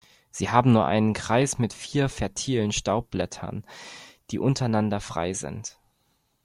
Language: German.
Sie haben nur einen Kreis mit vier fertilen Staubblättern, die untereinander frei sind.